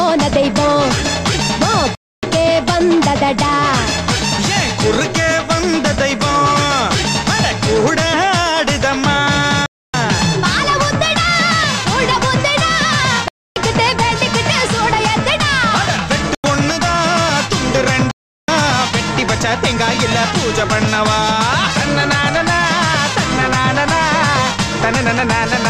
போன தெய்வம் குறுக்கே வந்ததடா குறுக்கே வச்ச தேங்காய் இல்ல பூஜை பண்ணவா தன்னனானனா தன்னனானனா